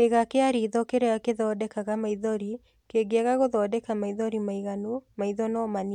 kĩĩga kĩa riitho kĩrĩa kĩthondekaga maithori kĩngĩaga gũthondeka maithori maiganu, maitho no